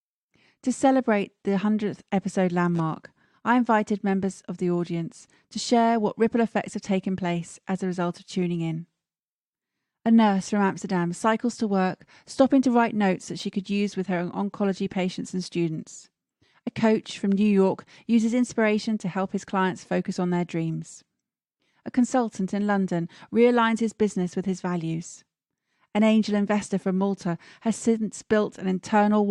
To celebrate the 100th episode landmark, I invited members of the audience to share what ripple effects have taken place as a result of tuning in. A nurse from Amsterdam cycles to work, stopping to write notes that she could use with her oncology patients and students a coach from New York, uses inspiration to help his clients focus on their dreams. A consultant in London realigns his business with his values. An angel investor from Malta has since built an internal